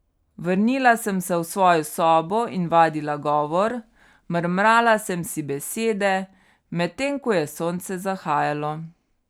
Vrnila sem se v svojo sobo in vadila govor, mrmrala sem si besede, medtem ko je sonce zahajalo.